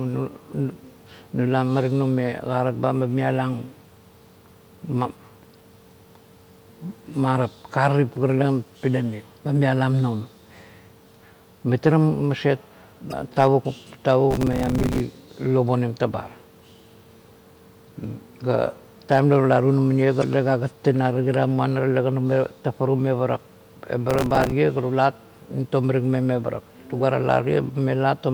nuga mariknung me karat ba marelang marap kararip la tale pile meng ba mailang noun mitara maset taurukup maim mire lop onim tabar ga taim la tula tinama tale ga gat ina terigirang muna la tale tume ta parung me parak leba taba rie ga tula rie ba tomarikneng me pararak ba tala tie ba